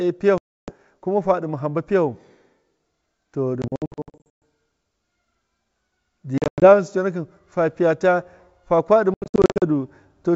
afiiyahu kuma fadime hamba fiiya hu to ndimu wankau ndiyadda ghinsi coonaki ta fiiyatu taka fiiya tsuwa ka ndu